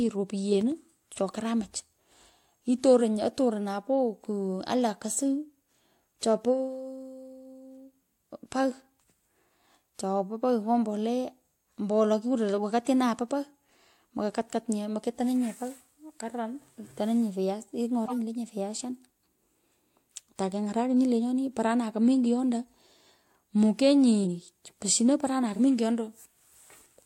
ropyen cho karamach. itoronyi. atoron napoo ku ayalan kosuw cho poo pagh chopo pagh nyo mbuleye ombowolo mi kurele wakatinae po pagh. Mokokatkanyo. moketenenyi nye pagh karuran itenenyi viasin. ing’oranyi lenye viasian. Takeng’arakinyi lenyoni. paranoi komi nyayondo. mukenyi pushino paranai komi nyoyondo